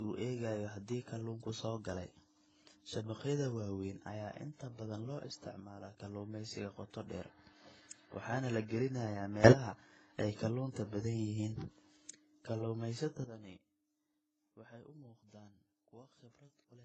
uu eegayo haddii kalluunku soo galay. Shabaqyada waaweyn ayaa inta badan loo isticmaalaa kalluumaysiga qoto dheer, waxaana la gelinayaa meelaha ay kalluunta badan yihiin. Kalluumaysatadani waxay u muuqdaan kuwo khibrad u leh